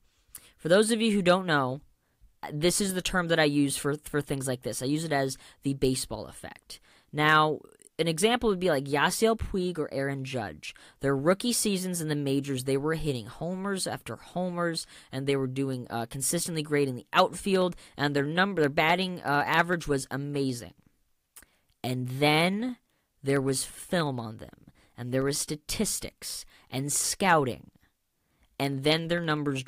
for those of you who don't know, this is the term that I use for for things like this. I use it as the baseball effect. Now, an example would be like Yasiel Puig or Aaron Judge. Their rookie seasons in the majors, they were hitting homers after homers, and they were doing uh, consistently great in the outfield, and their number, their batting uh, average was amazing. And then there was film on them, and there was statistics and scouting, and then their numbers